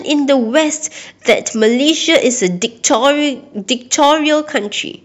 in the West that Malaysia is a country